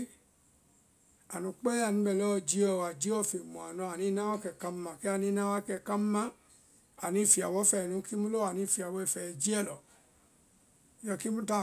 anu kpɛɛ bɛ anu bɛ lɔɔ jiɔɔ wa jiɔɔ feŋ mu anua. Á nuĩ naɔ kɛ kaŋma, kɛ anuĩ na wa kaŋma amu anuĩ fiyabɔ fɛɛ nu kii mu lɔɔ anuĩ fiyabɔɛ fɛɛ jiɛ lɔ. Yɔ kimu taɔ